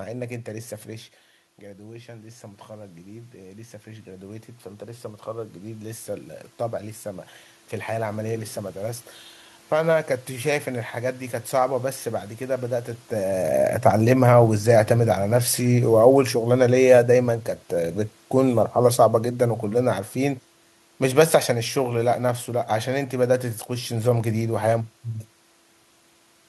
انك انت لسه فريش جرادويشن لسه متخرج جديد آه، لسه فريش جرادويتد فانت لسه متخرج جديد لسه الطبع لسه ما في الحياه العمليه لسه ما درست فانا كنت شايف ان الحاجات دي كانت صعبه بس بعد كده بدات أت- اتعلمها وازاي اعتمد على نفسي واول شغلانه ليا دايما كانت بتكون مرحله صعبه جدا وكلنا عارفين مش بس عشان الشغل لا نفسه لا عشان انت بدأت تخش نظام جديد وحياة مختلفة.